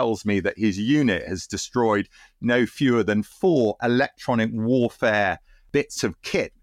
tells me that his unit has destroyed no fewer than four electronic warfare bits of kit